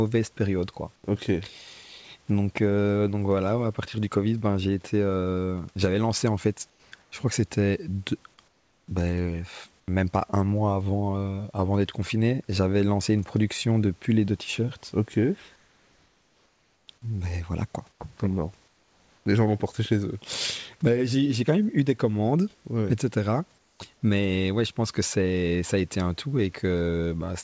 mauvaise période, quoi. Ok. Donc, euh, donc voilà, à partir du Covid, ben j'ai été, euh, j'avais lancé en fait, je crois que c'était deux, ben, même pas un mois avant, euh, avant d'être confiné, j'avais lancé une production de pulls et de t-shirts. Ok. Mais ben, voilà quoi. Non. Les gens l'ont porté chez eux. Ben, j'ai quand même eu des commandes, etc. Mais ouais, je pense que c'est ça a été un tout et que bah,